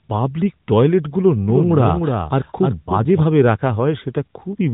public টয়লেটগুলো নোংরা আর খুব বাজে ভাবে রাখা হয় যেটা খুবই